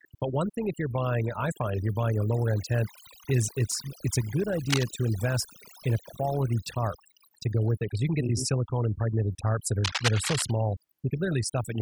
But one thing, if you're buying, I find if you're buying a lower end tent, is it's it's a good idea to invest in a quality tarp to go with it because you can get mm-hmm. these silicone impregnated tarps that are that are so small you could literally stuff it in